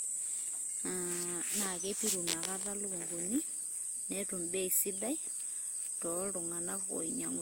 naake epiru inakata ilukung'uni netum bei sidai toltung'anak oinyang'u